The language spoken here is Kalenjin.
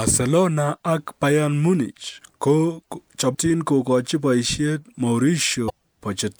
Barcelona ak Bayern Munich ko chobotin kogochi boisyet Mauricio Pochettino.